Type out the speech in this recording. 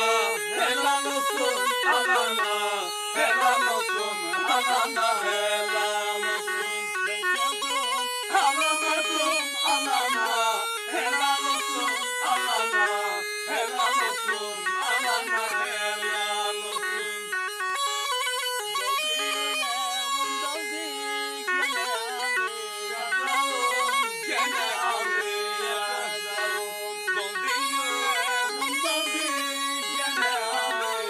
helal olsun anana helal olsun anana helal olsun